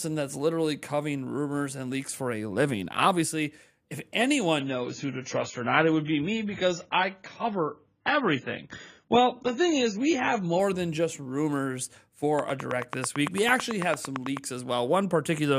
that's literally covering rumors and leaks for a living? Obviously, if anyone knows who to trust or not, it would be me because I cover everything. Well, the thing is, we have more than just rumors for a direct this week. We actually have some leaks as well. One particular